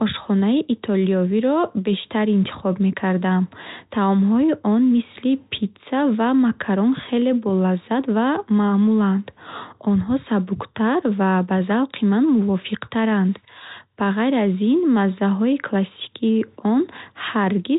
ошхонаи итолиёвиро бештар интихоб мекардам. Таомҳои он, мисли питса ва макарон, хеле болаззат ва маъмуланд. Онҳо сабуктар ва ба завқи ман мувофиқтаранд. Ба ғайр аз ин, маззаҳои классикии он ҳаргиз